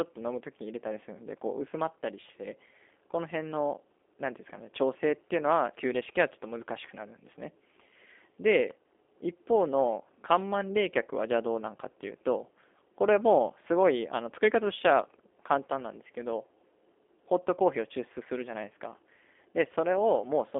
ょっと飲む時に入れたりするんでこう薄まったりしてこの辺の何てうんですかね調整っていうのは旧冷式はちょっと難しくなるんですね。で一方の緩慢冷却はじゃあどうなんかっていうとこれもすごいあの作り方としては簡単なんですけどホットコーヒーを抽出するじゃないですか。でそれをもうそ